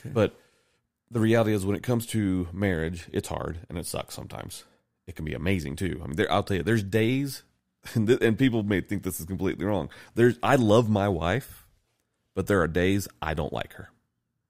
okay. but the reality is, when it comes to marriage, it's hard and it sucks sometimes. It can be amazing too. I mean, there, I'll tell you, there's days, and, th- and people may think this is completely wrong. There's, I love my wife, but there are days I don't like her,